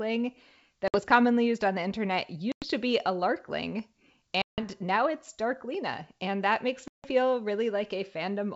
Darkling, that was commonly used on the internet used to be Alarkling, and now it's Darklina, and that makes feel really like a fandom